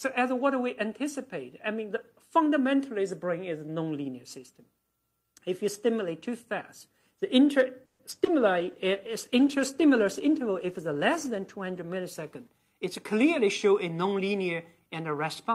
So as what we anticipate? I mean, the, fundamentally, the brain is a nonlinear system. If you stimulate too fast, the eh, interstimulus interval, if it's less than 200 milliseconds, it clearly show a nonlinear and a response.